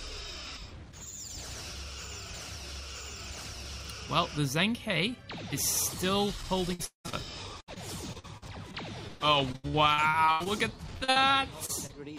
Well, the Zheng He is still holding together. Oh, wow. Look at that.